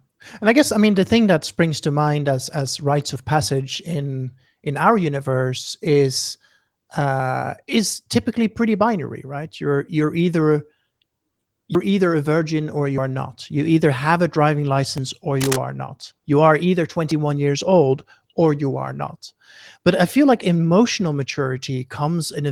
And I guess I mean the thing that springs to mind as as rites of passage in in our universe is uh, is typically pretty binary, right? You're you're either you're either a virgin or you are not. You either have a driving license or you are not. You are either 21 years old or you are not. But I feel like emotional maturity comes in a